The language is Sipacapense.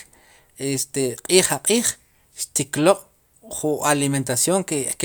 q'iij a q'iij xtikloq' jun alimentación ke